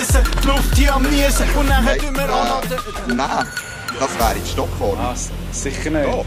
die Luft hier am Niesen und dann hey, tun wir auch Nein, das wäre in Stockholm. Ah, sicher nicht. Doch,